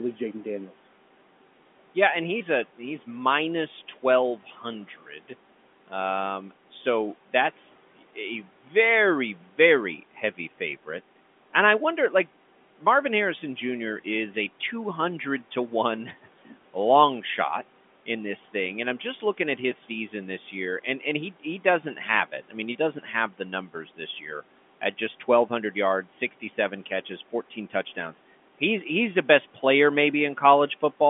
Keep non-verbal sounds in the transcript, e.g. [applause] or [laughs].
Jayden Daniels. Yeah, and he's a he's minus twelve hundred. Um, so that's a very very heavy favorite. And I wonder, like, Marvin Harrison Jr. is a 200 to 1 [laughs] long shot in this thing and I'm just looking at his season this year and and he he doesn't have it. I mean, he doesn't have the numbers this year at just 1200 yards, 67 catches, 14 touchdowns. He's he's the best player maybe in college football,